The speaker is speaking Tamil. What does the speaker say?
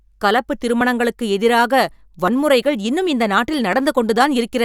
கலப்பு திருமணங்களுக்கு எதிராக வன்முறைகள் இன்னும் இந்த நாட்டில் நடந்து கொண்டுதான் இருக்கிறது.